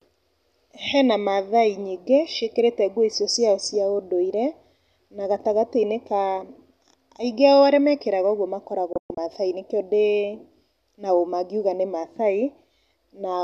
Hena mathai nyingĩ ciĩkĩrĩte nguo icio ciao cia ũndũire, na gatagatĩ-inĩ ka, aingĩ arĩa mekĩraga nguo icio makoragwo Mathai, nĩkio ndĩ na ũma ngĩuga nĩ mathai, na